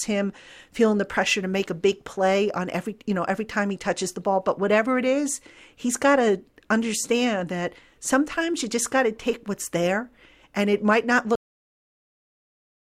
him feeling the pressure to make a big play on every, you know, every time he touches the ball. But whatever it is, he's got to understand that sometimes you just got to take what's there and it might not look highlight